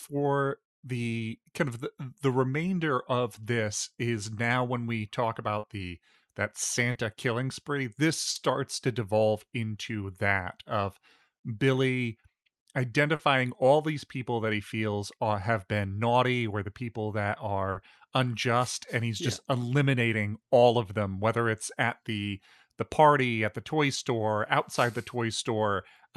for the kind of the, the remainder of this is now when we talk about the that Santa killing spree, this starts to devolve into that of Billy identifying all these people that he feels are, have been naughty or the people that are unjust and he's just yeah. eliminating all of them whether it's at the the party at the toy store outside the toy store